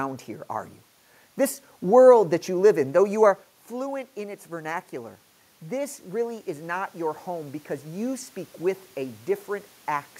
around here, are you? This world that you live in, though you are fluent in its vernacular, this really is not your home because you speak with a different